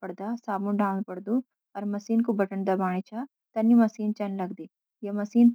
पड़दा, साबुन डालण पडदु, अर मशीन कु बटन दबाणि छ तनी मशीन चन लगदी। य मशीन